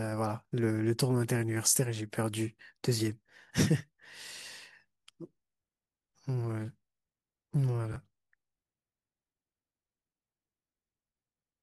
euh, voilà, le, le tournoi interuniversitaire et j'ai perdu deuxième. Ouais, voilà.